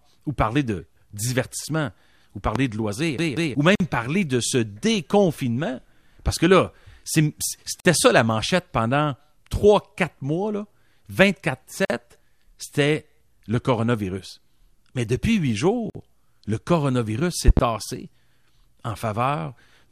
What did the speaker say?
ou parler de divertissement ou parler de loisirs ou même parler de ce déconfinement. Parce que là, c'était ça la manchette pendant trois, quatre mois. Là. 24-7, c'était le coronavirus. Mais depuis huit jours, le coronavirus s'est tassé en faveur